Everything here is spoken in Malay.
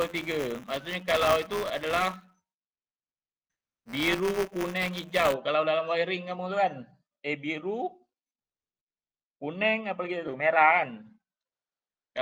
tiga. Maksudnya kalau itu adalah biru, kuning, hijau. Kalau dalam wiring kamu tu kan. Eh biru, kuning apa lagi itu? Merah kan? Kalau